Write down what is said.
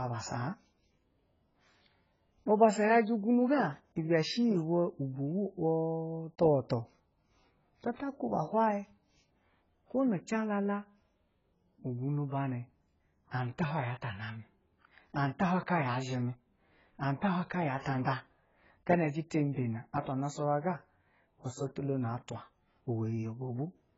a bassa, bu bassa yaji ugunu ga ibe shi yi ibovwi wutu wutu ta zha ta kuba hwenyi kwo nu jalala ugunu bani an tai hwayi ya ta na me, an tari hwayi ka ya zheme, an tai hwayi ka ya nda, gana jita imbe na atwa nasarawa ga, osho tu lonu atwa obovwu.